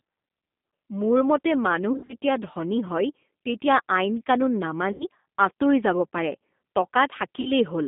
মোৰ মতে মানুহ যেতিয়া ধনী হয় তেতিয়া আইন কানুন নামানি আঁতৰি যাব পাৰে। টকা থাকিলেই হ'ল!